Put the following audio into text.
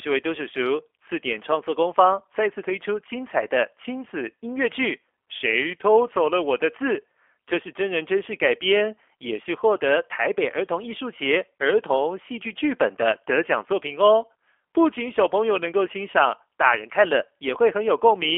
是维多叔叔。字典创作工坊再次推出精彩的亲子音乐剧《谁偷走了我的字》，这是真人真事改编，也是获得台北儿童艺术节儿童戏剧剧本的得奖作品哦。不仅小朋友能够欣赏，大人看了也会很有共鸣。